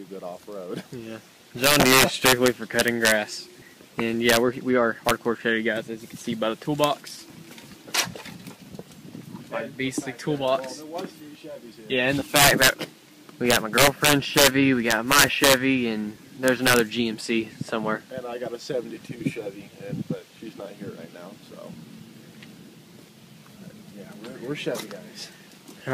good off-road. Yeah. John Deere is strictly for cutting grass. And yeah, we're, we are hardcore shredder guys, as you can see by the toolbox. By the beastly toolbox. Yeah, and the fact that we got my girlfriend's Chevy, we got my Chevy, and there's another GMC somewhere. And I got a 72 Chevy, and, but she's not here right now, so. yeah, we're, we're Chevy guys.